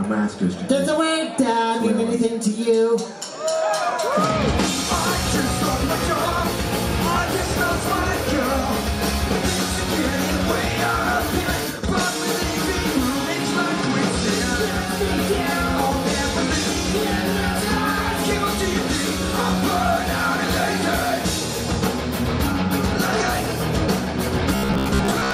master's degree. Does the word dad mean anything to you?